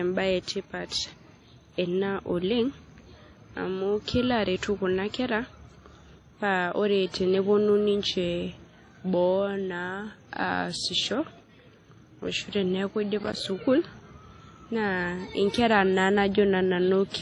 embaye etipat ena oleng' amu kelo aretu kuna kera paa ore tenepuonu ninche boo naa aasisho, ore oshi teneaku eidipa sukul naa inkera naa najo naa nanu